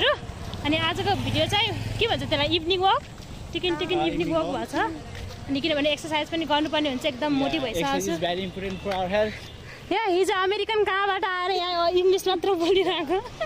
अनि आजको भिडियो चाहिँ के भन्छ त्यसलाई इभिनिङ वक टिकिन टिकिन इभिनिङ वक भएको छ अनि किनभने एक्सर्साइज पनि गर्नुपर्ने हुन्छ एकदम मोटिभ भइसकेको यहाँ हिजो अमेरिकन कहाँबाट आएर यहाँ इङ्ग्लिस मात्र बोलिरहेको